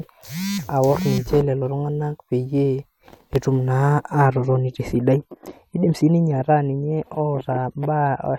aor lelo tunganak peyie etum na atotoni tesidai. Idim sii ninche ataa ninye oota mbaa